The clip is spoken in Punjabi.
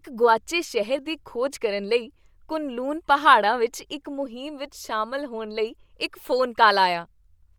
ਇੱਕ ਗੁਆਚੇ ਸ਼ਹਿਰ ਦੀ ਖੋਜ ਕਰਨ ਲਈ ਕੁਨ ਲੂਨ ਪਹਾੜਾਂ ਵਿੱਚ ਇੱਕ ਮੁਹਿੰਮ ਵਿੱਚ ਸ਼ਾਮਲ ਹੋਣ ਲਈ ਇੱਕ ਫ਼ੋਨ ਕਾਲ ਆਇਆ